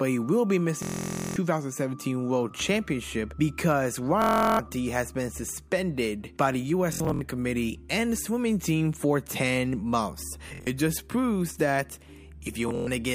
but he will be missing 2017 World Championship because Ryan Lochte has been suspended by the US Olympic Committee and the swimming team for 10 months. It just proves that if you want to get